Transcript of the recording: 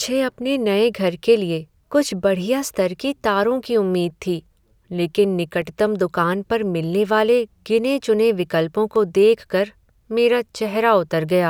मुझे अपने नए घर के लिए कुछ बढ़िया स्तर की तारों की उम्मीद थी, लेकिन निकटतम दुकान पर मिलने वाले गिने चुने विकल्पों को देखकर मेरा चेहरा उतर गया।